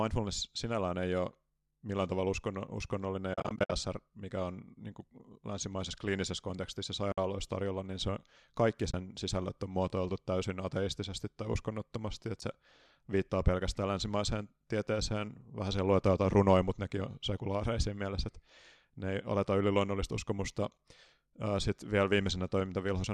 mindfulness sinällään ei ole millään tavalla uskon, uskonnollinen, ja MBSR, mikä on niin kuin länsimaisessa kliinisessä kontekstissa sairaaloissa tarjolla, niin se on, kaikki sen sisällöt on muotoiltu täysin ateistisesti tai uskonnottomasti, että se viittaa pelkästään länsimaiseen tieteeseen, vähän se luetaan jotain runoja, mutta nekin on sekulaareisiin mielessä, että ne ei aleta yliluonnollista uskomusta Äh, sitten vielä viimeisenä toiminta Vilho